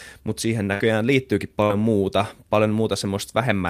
mutta siihen näköjään liittyykin paljon muuta, paljon muuta semmoista vähemmän